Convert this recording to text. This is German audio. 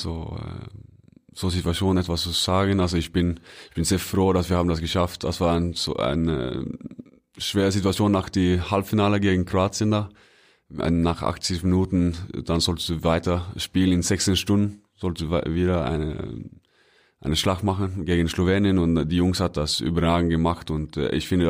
so, äh, so Situation etwas zu sagen. Also ich bin, ich bin sehr froh, dass wir haben das geschafft. Das war ein, so eine schwere Situation nach die Halbfinale gegen Kroatien da. Nach 80 Minuten, dann solltest du weiter spielen in 16 Stunden, solltest du wieder eine, eine Schlacht machen gegen Slowenien und die Jungs hat das überragend gemacht und äh, ich finde,